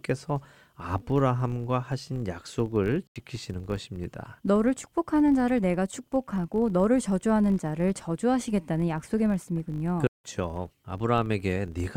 아브라함과 하신 약속을 지키시는 것입니다. 너를 축복하는 자를 내가 축복하고 너를 저주하는 자를 저주하시겠다는 약속의 말씀이군요. 그렇죠. 아브라함에게 네가